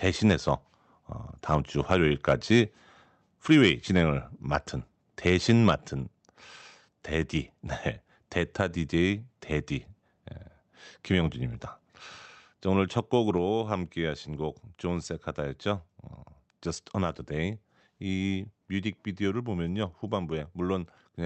대신해서 어, 다음 주 화요일까지 프리웨이 진행을 맡은, 대신 맡은 대디, 네. 데타 DJ 대디, 예, 김영준입니다. 오늘 첫 곡으로 함께 하신 곡, 존 세카다였죠. 어, Just Another Day. 이 뮤직비디오를 보면요. 후반부에 물론 그냥